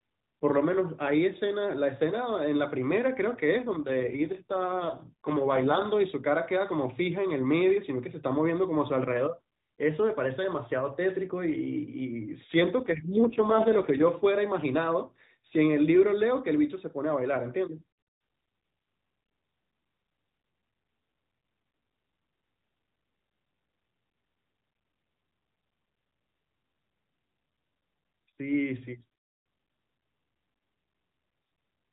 por lo menos hay escena, la escena en la primera creo que es donde Id está como bailando y su cara queda como fija en el medio, sino que se está moviendo como a su alrededor. Eso me parece demasiado tétrico y, y siento que es mucho más de lo que yo fuera imaginado si en el libro leo que el bicho se pone a bailar, ¿entiendes? Sí, sí,